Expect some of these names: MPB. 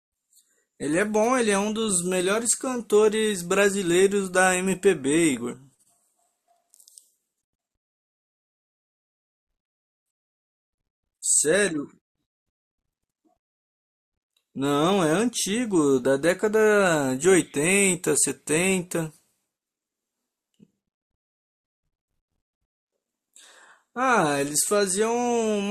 Ele é bom, ele é um dos melhores cantores brasileiros da MPB, Igor. Sério? Não, é antigo, da década de 80, 70. Ah, eles faziam